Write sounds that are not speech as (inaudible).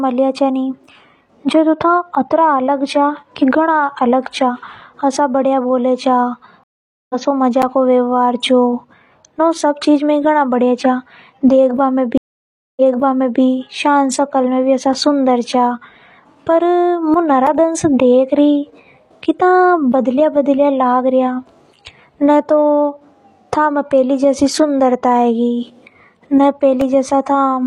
मीलिया था नि तो में घणा अलग लगे था। था आसा बढ़िया बोले था अच्छों व्यवहार थो। (unintelligible) शकल में भी बढ़िया था। पर मु नरा दन से देख रि कि था घणा बदला-बदला जसा लाग रिया। न तो थामे पहले जैसी सुंदरता है और न ही था पहले जसा